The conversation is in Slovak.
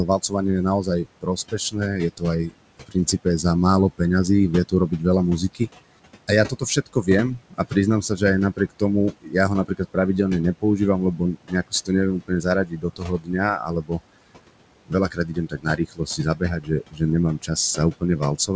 to valcovanie je naozaj prospešné, je to aj v princípe za málo peňazí, vie tu robiť veľa muziky. A ja toto všetko viem a priznám sa, že aj napriek tomu ja ho napríklad pravidelne nepoužívam, lebo nejako si to neviem úplne zaradiť do toho dňa, alebo veľakrát idem tak narýchlo si zabehať, že, že nemám čas sa úplne valcovať.